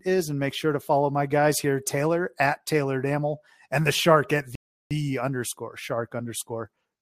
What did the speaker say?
is and make sure to follow my guys here, Taylor at Taylor Dammel and the shark at the underscore shark underscore